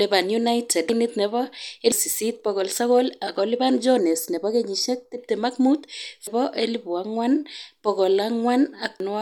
kolipan united fainit nebo �8,900, ak kolipan jones nebo kenyishek 25 nebo �4,450